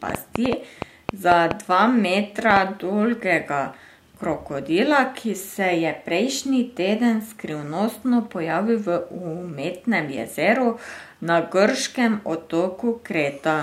pasti za dva metra dolgega krokodila, ki se je prejšnji teden skrivnostno pojavil v umetnem jezeru na grškem otoku Kreta.